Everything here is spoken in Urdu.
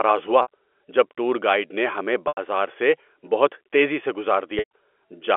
ناراض ہوا جب ٹور گائیڈ نے ہمیں بازار سے بہت تیزی سے گزار دیا